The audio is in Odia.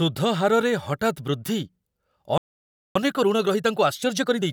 ସୁଧ ହାରରେ ହଠାତ୍ ବୃଦ୍ଧି ଅନେକ ଋଣଗ୍ରହୀତାଙ୍କୁ ଆଶ୍ଚର୍ଯ୍ୟ କରିଦେଇଛି।